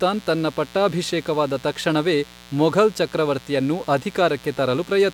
ತನ್ನ ಪಟ್ಟಾಭಿಷೇಕವಾದ ತಕ್ಷಣವೇ ಮೊಘಲ್ ಚಕ್ರವರ್ತಿಯನ್ನು ಅಧಿಕಾರಕ್ಕೆ ತರಲು